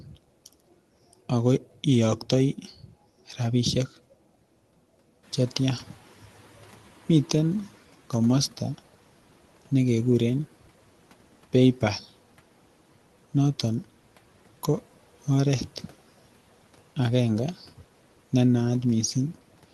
ago iyoktoi rabisiek Che tian miten komosta ne keguren paypal noton ko oret agenge ne naat mising